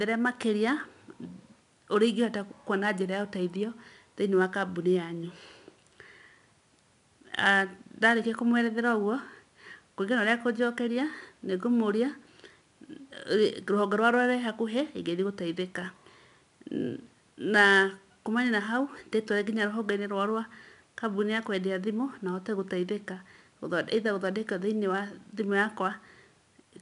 makĩria, ũrĩa ingĩhota kwona njĩra ya ũteithio, thĩiniĩ wa kambuni yanyu. Ndarĩkia kũmwerethera ũguo, kũringa na ũrĩa ekũnjokeria, nĩngũmũria rũhonge rũrĩa rũrĩ hakuhĩ, ĩngĩthiĩ gũteithĩka. Na kuumania na hau, ndĩtware rũhonge-inĩ rwa kambuni ya kwendia thimũ, na hote gũteithĩka. Either gũthondekerwo thĩiniĩ wa thimũ yakwa,